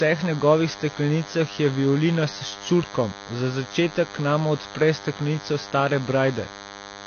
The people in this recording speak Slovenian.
vseh njegovih steklenicah je violina s ščurkom, za začetek nama odpre steklenico stare brajde.